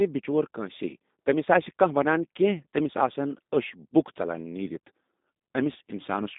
نہٕ بچور کٲنٛسٕے تٔمِس آسہِ کانٛہہ وَنان کٮ۪نٛہہ تٔمِس آسن اوٚش بُکھ ژَلان نیٖرِتھ أمِس انسانَس